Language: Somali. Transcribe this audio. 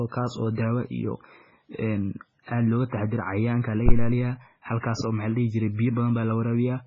kaas oo daawo iyo een aada looga tahadiro cayaanka laga ilaaliyaa halkaas oo maxa la dhihi jiray biyo badan baa la waraabiyaa